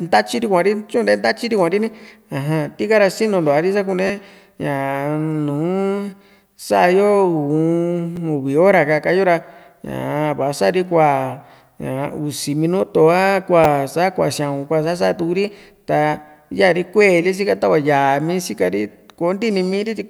ntatyiri kuari ntatyiri kuari ni aja tika ra sinuntuari sakune ñaa-m uun saá yo uvi hora kaka yo ra sa´ri kua ña usi minuto a kua´sa kua sia´un kusa satuku ri ta ya ri kueeli sika tava yaa mi sikari kontini miri tyi